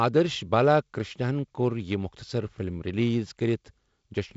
آدرش بالاکرشنا ہَن کوٚر یہِ مختصر فلم ریلیز کٔرتھ